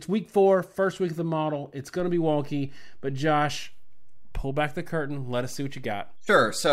week four, first week of the model. It's going to be wonky, but Josh, pull back the curtain. Let us see what you got. Sure.